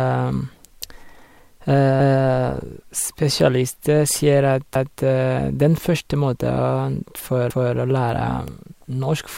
Spesialister sier at den første måten for å lære norsk